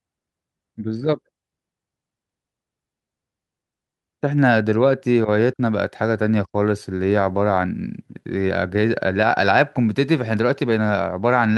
بالظبط احنا دلوقتي هوايتنا بقت حاجة تانية خالص اللي هي عبارة عن أجهزة لا، ألعاب كومبتيتيف احنا دلوقتي بقينا عبارة عن إن